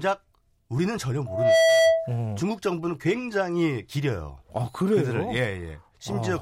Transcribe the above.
우리는 전혀 모르는데 오. 어. 중국 정부는 굉장히 기려요. 아 그래요? 그들을. 예, 예. 심지어